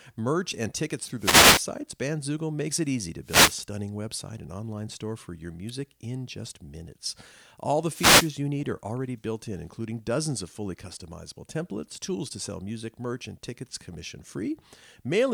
merch, and tickets through their websites, Bandzoogle makes it easy to build a stunning website and online store for your music in just minutes. All the features you need are already built in, including dozens of fully customizable templates, tools to sell music, merch, and tickets commission free, mailing